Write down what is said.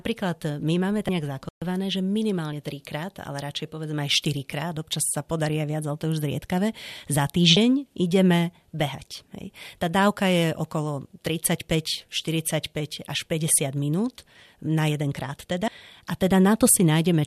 napríklad eh, my máme tak nejak zakodované, že minimálne trikrát, ale radšej povedzme aj štyrikrát, občas sa podarí aj viac, ale to už zriedkavé, za týždeň ideme behať. Hej. Tá dávka je okolo 35, 45 až 50 minút, na jedenkrát teda. A teda na to si nájdeme